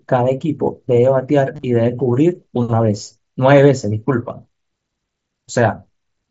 cada equipo debe batear y debe cubrir una vez. Nueve veces, disculpa. O sea,